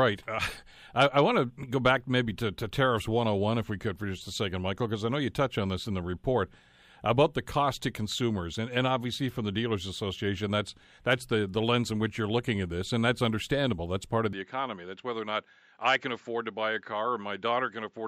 right. Uh, I, I want to go back maybe to, to tariffs 101, if we could, for just a second, Michael, because I know you touch on this in the report about the cost to consumers, and, and obviously from the dealers association, that's that's the the lens in which you're looking at this, and that's understandable. That's part of the economy. That's whether or not I can afford to buy a car or my daughter can afford